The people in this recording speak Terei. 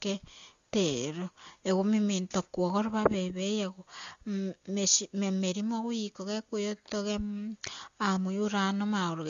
tero, egu minmitokuogo lopa peipei egu memmeumo egu ikoge kuio totoge amui ura nno